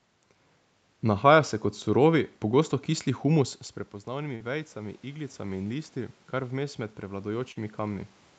Nahaja se kot surovi, pogosto kisli humus, s prepoznavnimi vejicami, iglicami in listi, kar vmes med prevladujočimi kamni.